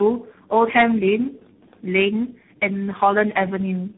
School Oldham Lane Lane and Holland Avenue